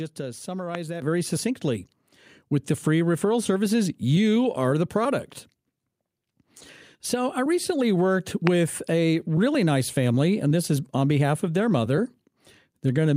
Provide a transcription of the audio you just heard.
just to uh, summarize that very succinctly. With the free referral services, you are the product. So I recently worked with a really nice family, and this is on behalf of their mother. They're going to